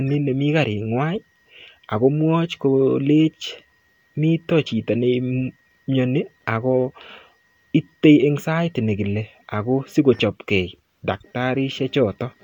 nemi karing'wai akomwoch kolech mito chito neimuti ako itei eng' sait nekile ako sikochopkei daktarishe choto